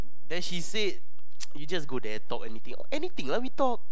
then she said you just go there talk anything anything lah we talk